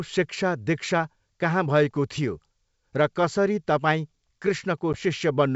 शिक्षा दिक्षा कहाँ भएकाे थियाे र कसरी तपाईँ कृष्णकाे शिष्य